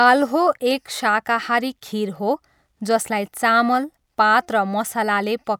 गाल्हो एक शाकाहारी खिर हो जसलाई चामल, पात र मसलाले